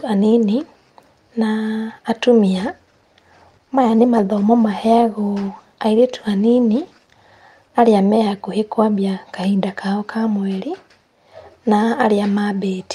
anini na atumia. Maya nĩ mathomo maheagwo airĩtu anini arĩa me hakuhĩ kwambia kahinda kao ka mweri, na arĩa mabĩtie.